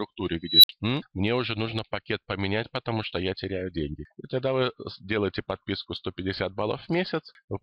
структуре видеть, что мне уже нужно пакет поменять, потому что я теряю деньги. И тогда вы делаете подписку 150 баллов в месяц,